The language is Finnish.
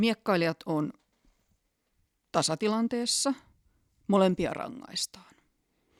miekkailijat on tasatilanteessa, molempia rangaistaan.